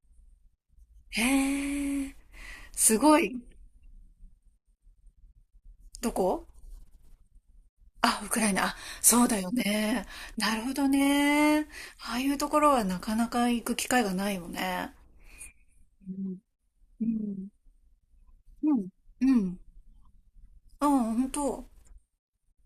へえ、すごい、どこあ、ウクライナ。あ、そうだよね。なるほどね。ああいうところはなかなか行く機会がないよね。うん。うん。うん。うん。あ、本当。